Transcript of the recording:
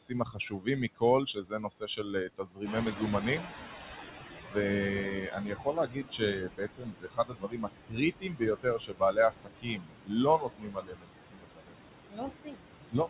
הנושאים החשובים מכל, שזה נושא של אה, תזרימי מזומנים, ואני יכול להגיד שבעצם זה אחד הדברים הקריטיים ביותר שבעלי עסקים לא נותנים עליהם את תשומת הלב. לא עושים. לא.